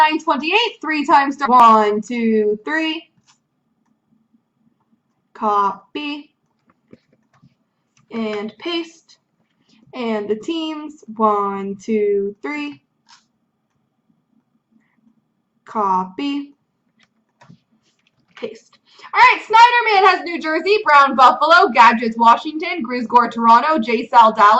10,928, three times starting One, two, three. Copy. And paste. And the teams. One, two, three. Copy. Paste. All right, Snyderman has New Jersey, Brown Buffalo, Gadgets Washington, Grisgore Toronto, J Sal Dallas,